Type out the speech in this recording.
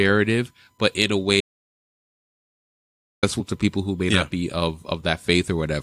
narrative, but in a way accessible to people who may yeah. not be of of that faith or whatever.